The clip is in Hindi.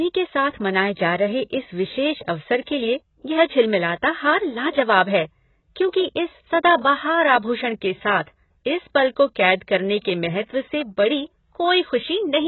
के साथ मनाए जा रहे इस विशेष अवसर के लिए यह झिलमिलाता हार लाजवाब है क्योंकि इस सदाबहार आभूषण के साथ इस पल को कैद करने के महत्व से बड़ी कोई खुशी नहीं